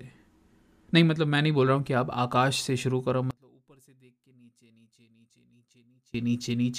से नहीं मतलब मैं नहीं बोल रहा हूँ कि आप आकाश से शुरू करो मतलब ऊपर से देख के नीचे नीचे नीचे नीचे नीचे नीचे नीचे